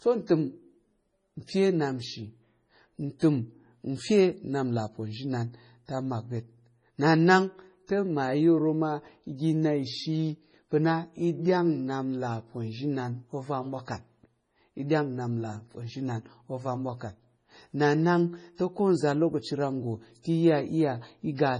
so ntəm fe lam shi ntəm nnap nlà ka̱ uponzhinan te a mak byet nna nante mmayi oro ma iga na ishi yi pa̱ na i ɗyang nnap là aponzhinan ovan bwakan i ɗyang nnap nlà aponzhinan ovan bwakan nna nante ko uza̱ alokoci ranggo te iya chə iya iga